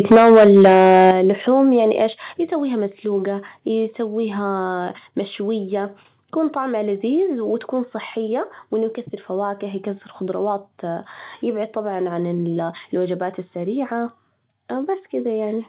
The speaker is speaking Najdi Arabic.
بيتناول لحوم، يعني إيش، يسويها مسلوجة ،يسويها مشوية، يكون طعمها لذيذ وتكون صحية، وإنه يكثر فواكه ، يكثر خضروات، ويبعد طبعاً عن الوجبات السريعة، وبس كذا يعني.